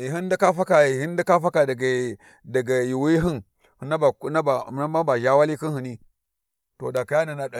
ghi hyin ndaka faka daa ga ghi ma ba zha wali khin hyini, to da kayani hyina gha